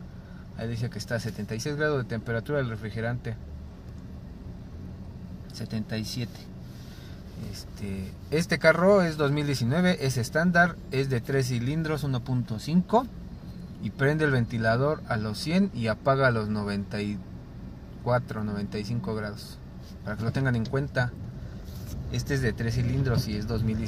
Ahí dice que está a 76 grados de temperatura del refrigerante. 77. Este, este carro es 2019, es estándar, es de 3 cilindros 1.5 y prende el ventilador a los 100 y apaga a los 94, 95 grados. Para que lo tengan en cuenta, este es de 3 cilindros y es 2019,